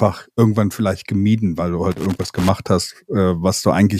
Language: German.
einfach irgendwann vielleicht gemieden, weil du halt irgendwas gemacht hast, äh, was du eigentlich